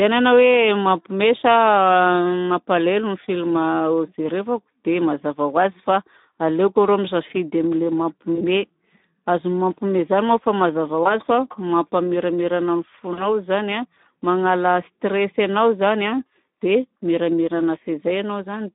hoe mampiomehy sa mampalahelo ny film hojerevako dia mazava ho azy fa aleoko arô misafidy ny film mampiomehy. Azony mampiomehy zany moa efa mazava ho azy fa mampahamiramirana ny fonao zany, magnala stresse anao zany dia miramirana fezay ianao zany